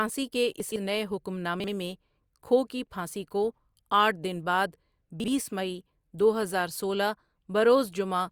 پھانسی کے اس نئے حکم نامے میں، کھو کی پھانسی کو آٹھ دن بعد بیس مئی دو ہزار سولہ بروز جمعہ